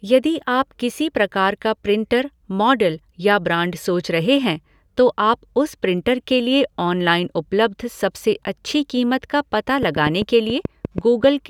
यदि आप किसी प्रकार का प्रिंटर, मॉडल या ब्रांड सोच रहे हैं, तो आप उस प्रिंटर के लिए ऑनलाइन उपलब्ध सबसे अच्छी कीमत का पता लगाने के लिए गूगल